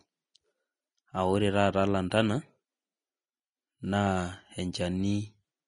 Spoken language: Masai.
Ah ore taata lantana, naa enchani